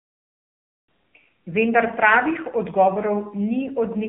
Vendar pravih odgovorov ni od